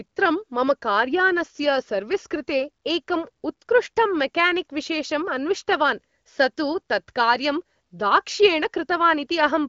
मित्रं मम कार्यानस्य सर्विस् कृते एकं उत्कृष्टं मेक्यानिक् विशेषं अन्विष्टवान्, स तु तत्कार्यं दाक्ष्येण कृतवान् इति अहं